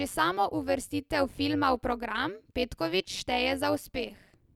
samo uvrstitev filma v program Petković šteje za uspeh.